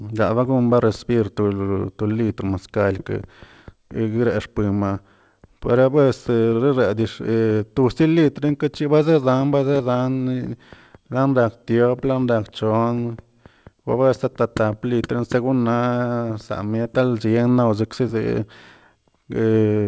abab gom recibir tulu- tu litr maskalkeꞌ kegresh prima parabuese re daa dexe tos letri bakechichzan gazeanꞌni, zamla tiopa rak chon ouedesta ta- tam litr naꞌzə mietal chino ekzezii